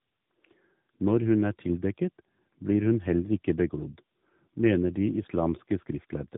Når hun er tildekket, blir hun heller ikke beglodd, mener de islamske skriftlærde.